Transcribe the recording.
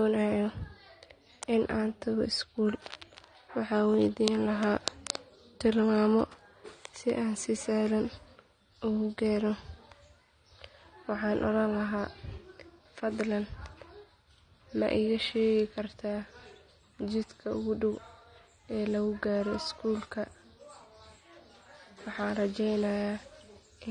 doonayo in aan tago iskuul waxaan weydiin lahaa tilmaamo si aan si sahlan ugu gaaro waxaan oran lahaa fadlan ma iiga sheegi kartaa jidka ugu dhow ee lagu gaaro iskuulka waxaan rajeeynayaa